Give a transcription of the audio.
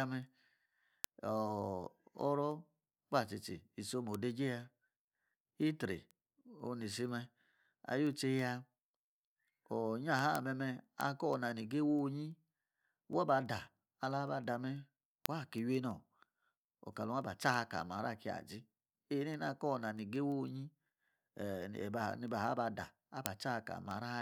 mme ooh oro lapa tsi-tsi isum ode-jie ya, itsri oni-isime ayutseiya meh akor nani gewu onyi waba daa alu waba daa’ meh wa’ ki iwienor yah ba tsaha ikali mero ki-azi enena kor nani gewu anyi, eeh eniabada' atsa kali maro